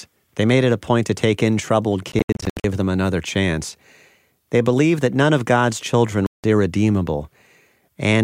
They made it a point to take in troubled kids and give them another chance. They believed that none of God's children irredeemable, and